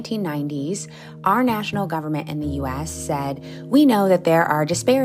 1990s, our national government in the US said, We know that there are disparities